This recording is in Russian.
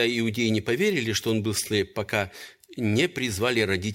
иудеи не поверили, что он был слеп, пока не призвали родителей